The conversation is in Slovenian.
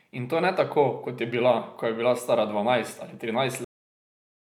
In to ne tako, kot je bila, ko je bila stara dvanajst ali trinajst